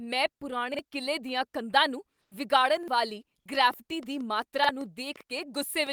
ਮੈਂ ਪੁਰਾਣੇ ਕਿਲ੍ਹੇ ਦੀਆਂ ਕੰਧਾਂ ਨੂੰ ਵਿਗਾੜਨ ਵਾਲੀ ਗ੍ਰੈਫਿਟੀ ਦੀ ਮਾਤਰਾ ਨੂੰ ਦੇਖ ਕੇ ਗੁੱਸੇ ਵਿੱਚ ਸੀ।